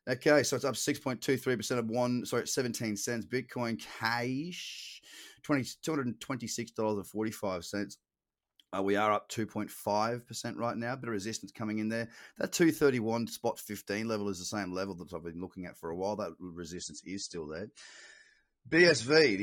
Okay, so it's up 6.23% of one, sorry, 17 cents. Bitcoin cash, $226.45. Uh, we are up 2.5% right now, a bit of resistance coming in there. That 231 spot 15 level is the same level that I've been looking at for a while. That resistance is still there. BSV,